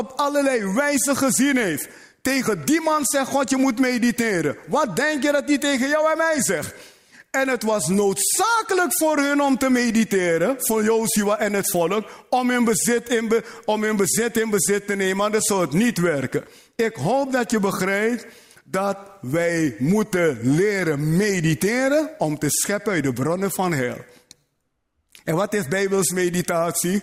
op allerlei wijzen gezien heeft. Tegen die man zegt God, je moet mediteren. Wat denk je dat hij tegen jou en mij zegt? En het was noodzakelijk voor hun om te mediteren, voor Jozua en het volk, om hun bezit in, be, om hun bezit, in bezit te nemen, anders zou het niet werken. Ik hoop dat je begrijpt dat wij moeten leren mediteren om te scheppen uit de bronnen van heel. En wat is Bijbels meditatie?